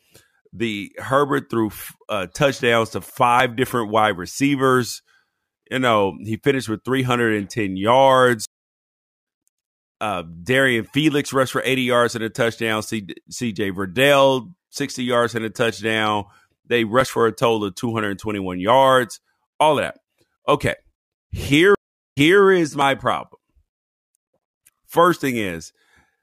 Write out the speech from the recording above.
The Herbert threw uh, touchdowns to five different wide receivers. You know, he finished with 310 yards. Uh, Darian Felix rushed for 80 yards and a touchdown. CJ Verdell, 60 yards and a touchdown. They rushed for a total of 221 yards. All of that. Okay. Here is my problem. First thing is,